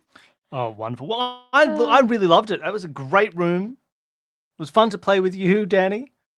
Oh, wonderful. Well, I, uh. I really loved it. That was a great room. It was fun to play with you, Danny.